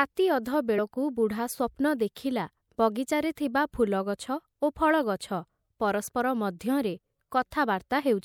ରାତି ଅଧ ବେଳକୁ, ବୁଢ଼ା ସ୍ଵପ୍ନ ଦେଖିଲା, ବଗିଚାରେ ଥିବା ଫୁଲଗଛ, ଓ ଫଳଗଛ ପରସ୍ପର ମଧ୍ୟରେ କଥାବାର୍ତ୍ତା